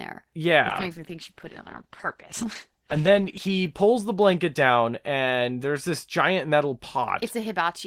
there yeah which makes me think she put it on purpose And then he pulls the blanket down, and there's this giant metal pot. It's a hibachi.